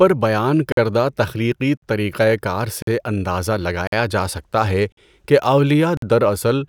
بیان کردہ تخلیقی طریقۂ کار سے اندازہ لگایا جا سکتا ہے کہ اولیہ دراصل